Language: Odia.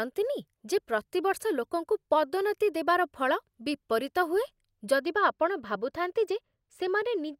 ଜାଣନ୍ତିନି ଯେ ପ୍ରତିବର୍ଷ ଲୋକଙ୍କୁ ପଦୋନ୍ନତି ଦେବାର ଫଳ ବିପରୀତ ହୁଏ, ଯଦିବା ଆପଣ ଭାବୁଥାନ୍ତି ଯେ ସେମାନେ